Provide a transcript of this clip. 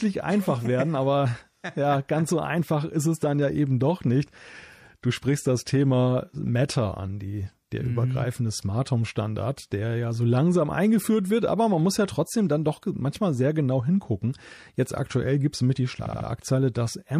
einfach werden, aber ja, ganz so einfach ist es dann ja eben doch nicht. Du sprichst das Thema Matter an, die der mhm. übergreifende Smart Home Standard, der ja so langsam eingeführt wird, aber man muss ja trotzdem dann doch manchmal sehr genau hingucken. Jetzt aktuell gibt es mit die Schlagzeile, dass